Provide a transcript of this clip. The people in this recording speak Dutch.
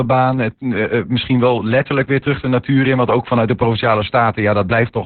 baan. Het, misschien wel letterlijk weer terug de natuur in. Want ook vanuit de Provinciale Staten, ja, dat blijft toch